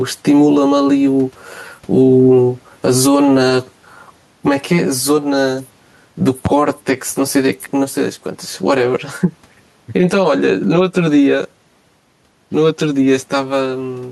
estimula-me ali o, o, a zona, como é que é? zona do córtex, não sei, de- não sei das quantas, whatever. Então, olha, no outro dia, no outro dia estava, hum,